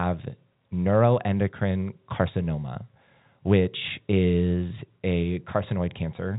neuroendocrine carcinoma, which is a carcinoid cancer